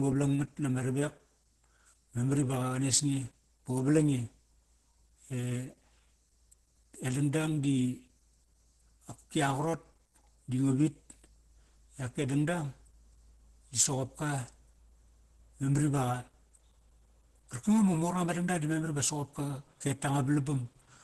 ga valangmat nama ravek. Memar iva qa nes nge ba qa valang nge. E, e dangdang di qopki a qarot di nga vit. Yak e dangdang di soqop ka memar iva qa, karkanga ma mornga ma dangdang di memar iva soqopka qa, ka et tanga valabam,